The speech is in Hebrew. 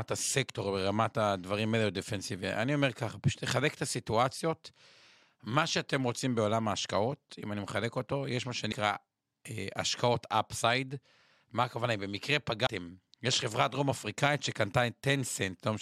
הסקטור, ברמת הדברים האלה הדפנסיבי. אני אומר ככה, פשוט לחלק את הסיטואציות. מה שאתם רוצים בעולם ההשקעות, אם אני מחלק אותו, יש מה שנקרא אה, השקעות אפסייד. מה הכוונה? אם במקרה פגעתם, יש חברה דרום אפריקאית שקנתה את טנסנט, לא